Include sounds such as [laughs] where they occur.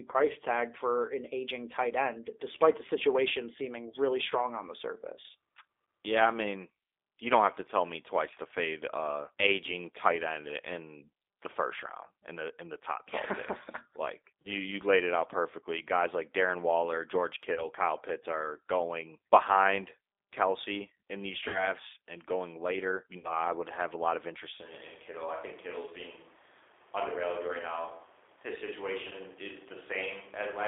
price tag for an aging tight end, despite the situation seeming really strong on the surface. Yeah, I mean, you don't have to tell me twice to fade uh aging tight end in the first round in the in the top 12 [laughs] picks. like you laid it out perfectly. Guys like Darren Waller, George Kittle, Kyle Pitts are going behind Kelce in these drafts and going later, you I would have a lot of interest in, in Kittle. I think Kittle's being undervalued right now. His situation is the same as last